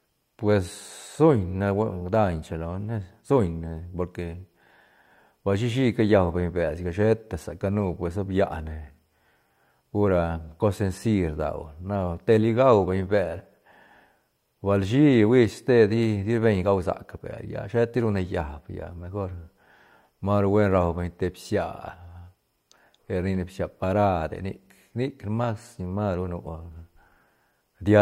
Pues suñ ne buen daiñ shilo ne suñne porque bal shí-shí callau bel sigac sheta sa canu pues a biane pur ah cos senci rdaune na teli gau beñ bel bal shi huis ste di- di beñ gua sac bel lla sheta tirune llab lla mejor ma ru buen rau beñ te bsia re rnine bsia parade nic- nic mas ni maru nu ah